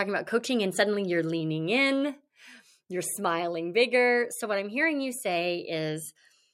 about coaching and suddenly you're leaning in, you're smiling bigger. So what I'm hearing you say is